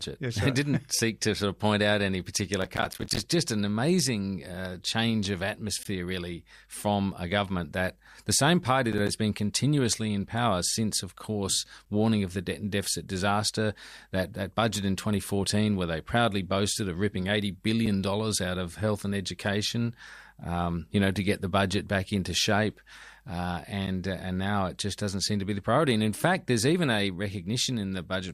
Yes, they didn't seek to sort of point out any particular cuts, which is just an amazing uh, change of atmosphere, really, from a government that the same party that has been continuously in power since, of course, warning of the debt and deficit disaster, that, that budget in 2014 where they proudly boasted of ripping $80 billion out of health and education um, you know, to get the budget back into shape. Uh, and uh, and now it just doesn't seem to be the priority. And in fact, there's even a recognition in the budget